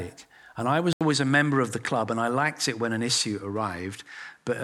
And I was always a member of the club, and I liked it when an issue arrived. But